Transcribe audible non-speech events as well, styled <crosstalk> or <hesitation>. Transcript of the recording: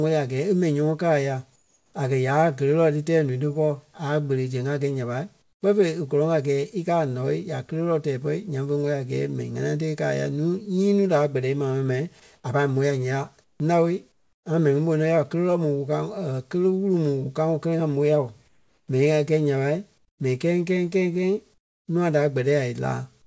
wɛli a gɛɛ e mɛni nyɔmɔɔ káa a ya a kɛ̀ yaa géle lɔɔ ti tɛɛ ǹúu ti pɔ́ aa kpele zɛŋ a gɛi nya ɓa, kpɛɛ fêi e gɔlɔŋ a gɛɛ í kaa ǹao ya kéle lɔɔ tɛɛ bɔ̂i nyaŋ ve wɛli a gɛɛ mɛni ŋanaa ti e kɛ̀ a ya nuu- nyii núu da a kpɛ́tɛ e maa mɛni ma a pâi môi ya ǹyɛɛ ya nao ŋa mɛni ŋí ɓôi nɔ ya kéle lɔɔ mu wurui kâa ŋí <hesitation> kéle wúru mu kâa ŋí kɛlɛ ŋa môi ya ooo. Mɛnii a e kɛ̀ nya ɓa, ḿɛnii kɛɛ-ŋí kɛɛ-ŋí kɛɛ-ŋí kɛɛ-ŋi nûa da kpɛtɛ a ílaa.